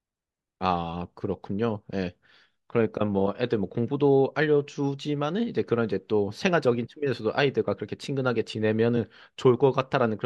아, 그렇군요. 예. 그러니까 뭐 애들 뭐 공부도 알려주지만은 이제 그런 이제 또 생활적인 측면에서도 아이들과 그렇게 친근하게 지내면은 좋을 것 같다라는